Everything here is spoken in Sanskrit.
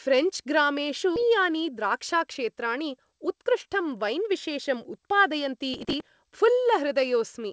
फ़्रेञ्च् ग्रामेषु स्थानीयानि द्राक्षाक्षेत्राणि उत्कृष्टं वैन् विशेषं उत्पादयन्ति इति फुल्लहृदयोस्मि।